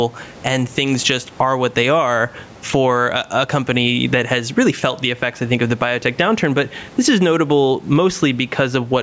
and things just are what they are for a, a, company that has really felt the effects, I think, of the biotech downturn. But this is notable mostly because of what